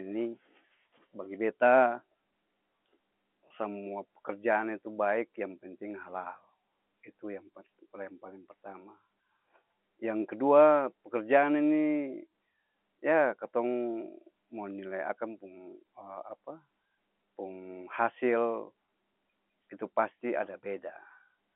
ini, bagi beta samua pekerjaan itu baik, yang penting halal, itu yang paleng paleng pertama, yang kedua pekerjaan ini yaa katong mo nilai akang pung apa? Pung hasil itu pasti ada beda,